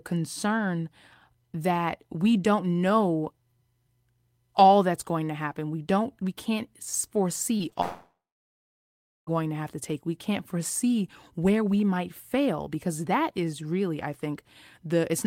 concern that we don't know all that's going to happen. We don't we can't foresee going to have to take. We can't foresee where we might fail because that is really I think the it's